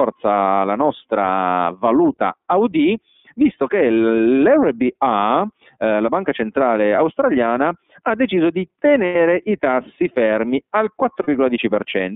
forza la nostra valuta Audi, visto che l'RBA, eh, la banca centrale australiana, ha deciso di tenere i tassi fermi al 4,10%,